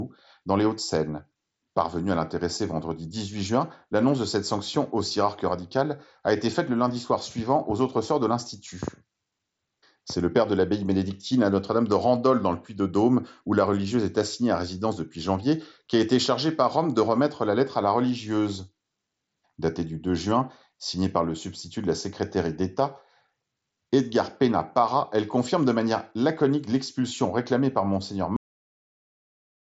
dans les Hauts-de-Seine. Parvenue à l'intéresser vendredi 18 juin, l'annonce de cette sanction aussi rare que radicale a été faite le lundi soir suivant aux autres sœurs de l'Institut. C'est le père de l'abbaye bénédictine à Notre-Dame de Randol dans le Puy-de-Dôme, où la religieuse est assignée à résidence depuis janvier, qui a été chargé par Rome de remettre la lettre à la religieuse. Datée du 2 juin, signée par le substitut de la secrétaire d'État, Edgar Pena Para, elle confirme de manière laconique l'expulsion réclamée par Monseigneur